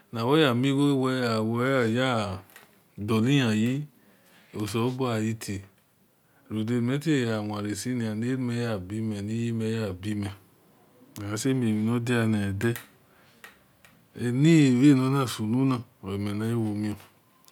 navoyami iguo we awenayadoliyayi oselebua agebia udia nime tayaweresina naremiyabimi nyemiyabimi onevosermiogunieda anminanisonuna oemenaiwomi